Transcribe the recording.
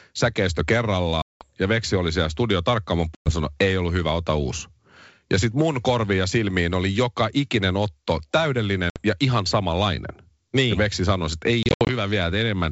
säkeistö kerrallaan. Ja Veksi oli siellä studio tarkkaamon sanoi, ei ollut hyvä, ota uusi. Ja sitten mun korviin ja silmiin oli joka ikinen otto täydellinen ja ihan samanlainen. Niin. Ja Veksi sanoi, että ei ole hyvä vielä, että enemmän,